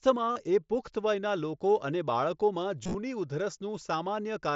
asthma એ પુખ્ત વયના લોકો અને બાળકોમાં જૂની ઉધરસનું સામાન્ય